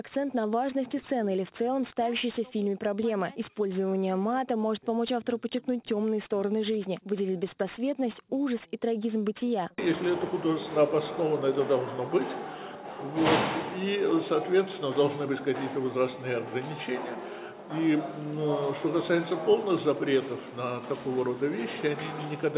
акцент на важности сцены или в целом ставящейся в фильме проблемы. Использование мата может помочь автору подчеркнуть темные стороны жизни, выделить беспросветность, ужас и трагизм бытия. Если это художественно обосновано, это должно быть. Вот. И, соответственно, должны быть какие-то возрастные ограничения. И что касается полных запретов на такого рода вещи, они никогда